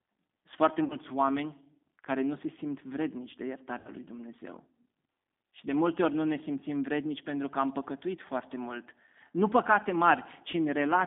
Sunt foarte mulți oameni care nu se simt vrednici de iertarea lui Dumnezeu. Și de multe ori nu ne simțim vrednici pentru că am păcătuit foarte mult. Nu păcate mari, ci în relația